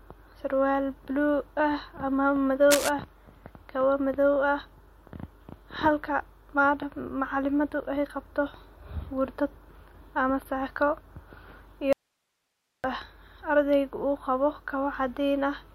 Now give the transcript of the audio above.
surwal blue ah ama madow ah, kabo madow ah, halka macalimada ay qabto gurdad ama sako iyo ah ardeygu u qabo kabo cadin ah,